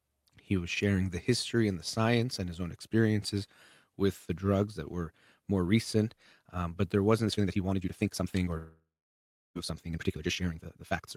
he was sharing the history and the science and his own experiences with the drugs that were more recent. Um, but there wasn't this feeling that he wanted you to think something or of something in particular, just sharing the, the facts or the information.